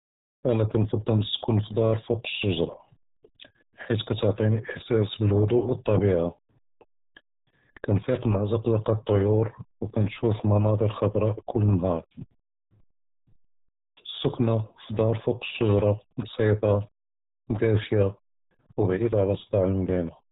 אנה קנפדל תקון ענדי אלקודרה נטיר חית טיאראן קיעט’י ח’וריה קאמל ואלחרקה, נקדר ניסוף אלעאלם מן אלפוק ונזור בלאיס בעאד בפ’ודת קצרה וניטפאדי ז’חאם ונטנדר, טיאראן קייחליני נהס בבכ’ואה ואלמוג’אמ’רה כל נהאר.